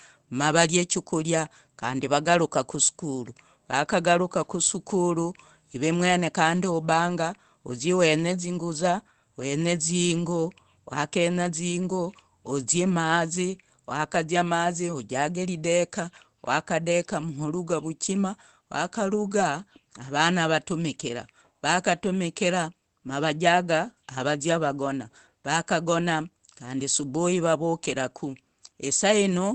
mavaria ichukuria kandi vagaruka kuskuru. vakagaruka kuskuru yivi mwene kandi ubanga uzyi wenye. wenye zingu wakenya izingu. uzyi mazi wakazia amazi. ujagarideka wakadeka. wakadeka. uruga uvuchima. wakaruga avana vatumikira vakatumikira mavajaga. avazia kogona vakagona kandi subuhi vavukiraku. isainu